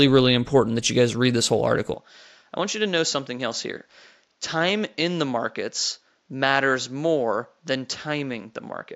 really important that you guys read this whole article. I want you to know something else here. Time in the markets matters more than timing the market.